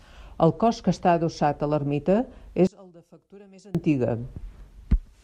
El cos que està adossat a l'ermita, és el de factura més antiga.